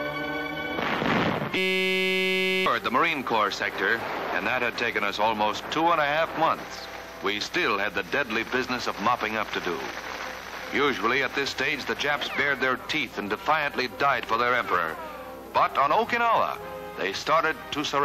secured the Marine Corps sector, and that had taken us almost two and a half months, we still had the deadly business of mopping up to do. Usually at this stage, the Japs bared their teeth and defiantly died for their emperor. But on Okinawa, they started to